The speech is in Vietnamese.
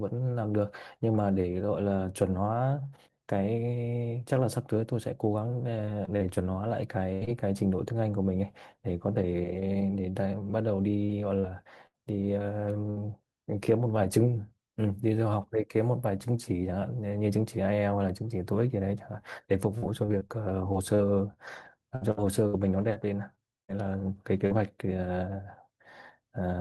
vẫn làm được nhưng mà để gọi là chuẩn hóa cái chắc là sắp tới tôi sẽ cố gắng ờ, để chuẩn hóa lại cái cái trình độ tiếng Anh của mình ấy để có thể để đại- bắt đầu đi gọi là đi ờ, kiếm một vài chứng ừ, đi du học để kiếm một vài chứng chỉ chẳng hạn như như chứng chỉ IELTS hay là chứng chỉ TOEIC gì đấy chẳng hạn để phục vụ cho việc ờ, hồ sơ làm cho hồ sơ của mình nó đẹp lên đấy là cái kế hoạch ờ, ờ,